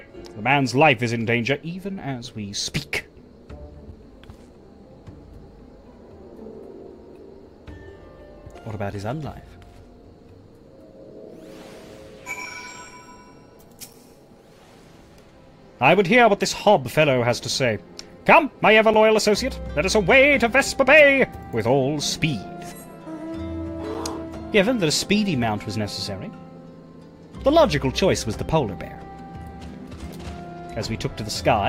The man's life is in danger even as we speak. What about his own life? I would hear what this hob fellow has to say. Come, my ever-loyal associate, let us away to Vesper Bay with all speed. Given that a speedy mount was necessary, the logical choice was the polar bear. As we took to the sky,